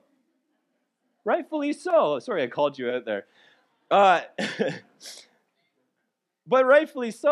Rightfully so. Sorry, I called you out there. Uh, but rightfully so,